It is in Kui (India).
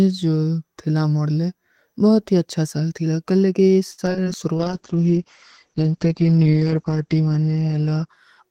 ଥିଲା ମୌରଲେ, ବହୁତ ହୀ ଅଚ୍ଛା ସାଲ ଥିଲା, କଲକି ଇସ ସାଲ ସୁର୍ଵାତ ଥୂ ହୀ, ଜୈଂତେ କି ମାନେ ହୈଲା,